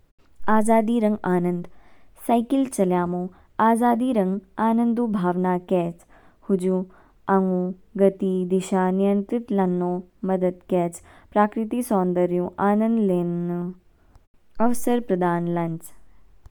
आज़ादी रंग आनंद, साइकिल चलयामु आज़ादी रंग आनंद उ भावना केच। हुजू आंगू गति, दिशा नियंत्रित लान नू मदद केच, प्राकृतिक सौंदर्य उ आनंद लेन नू अवसर प्रदान लांच।